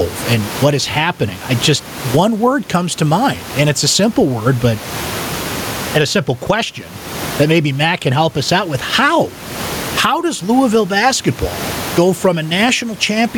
and what is happening? I just one word comes to mind, and it's a simple word, but and a simple question that maybe Matt can help us out with. How how does Louisville basketball go from a national championship